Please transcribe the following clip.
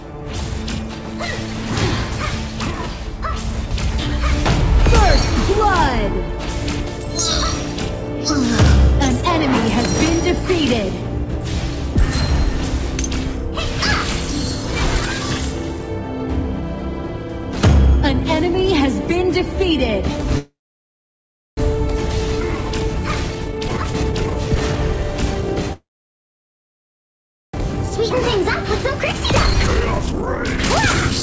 Defeated! An enemy has been defeated! Sweeten things up with some crazy Dust! Chaos